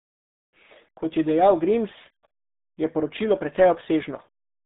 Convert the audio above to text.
Kot je dejal Grims, je poročilo precej obsežno.